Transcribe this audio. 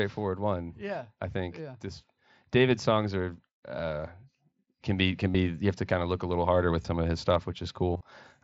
straightforward one. Yeah, I think yeah. this David songs are uh, can be can be. You have to kind of look a little harder with some of his stuff, which is cool.